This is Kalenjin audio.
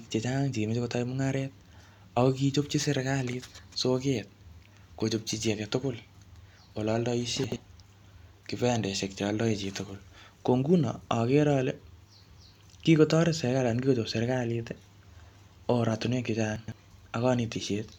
chechang che kimeche kotai mung'aret. Ako kichopchi serikalit soket, kochopchi chi age tugul ole aldoishoe, kibandeshek che aldoi chi tugul. Ko nguno agere ale, kikotoret serikalit anan kikochop serikalit oratunwek chechang ak kanetishet